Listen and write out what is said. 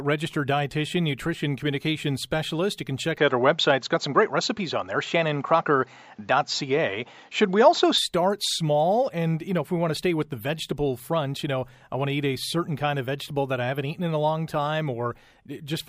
registered dietitian, nutrition communication specialist. You can check out her website. It's got some great recipes on there, shannoncrocker.ca. Should we also start small? And, you know, if we want to stay with the vegetable front, you know, I want to eat a certain kind of vegetable that I haven't eaten in a long time, or just